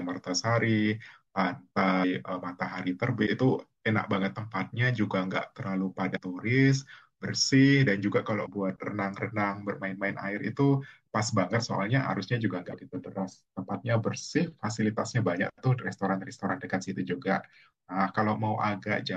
Mertasari, Pantai eh, Matahari Terbit. Itu enak banget tempatnya, juga nggak terlalu padat turis, bersih dan juga kalau buat renang-renang, bermain-main air itu pas banget soalnya arusnya juga nggak begitu deras. Tempatnya bersih, fasilitasnya banyak tuh restoran-restoran dekat situ juga. Nah, kalau mau agak